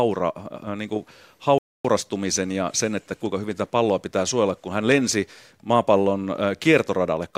haura, niin kuin haurastumisen ja sen, että kuinka hyvin tätä palloa pitää suojella, kun hän lensi maapallon kiertoradalle